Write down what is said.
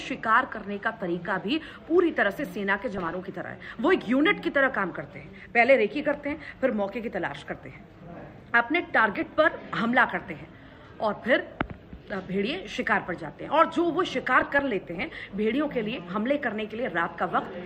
शिकार करने का तरीका भी पूरी तरह से सेना के जवानों की तरह है वो एक यूनिट की तरह काम करते हैं पहले रेकी करते हैं फिर मौके की तलाश करते हैं अपने टारगेट पर हमला करते हैं और फिर भेड़िए शिकार पर जाते हैं और जो वो शिकार कर लेते हैं भेड़ियों के लिए हमले करने के लिए रात का वक्त